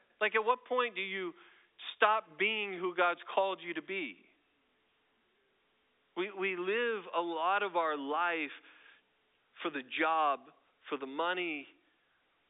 Like, at what point do you stop being who God's called you to be? We, we live a lot of our life for the job, for the money,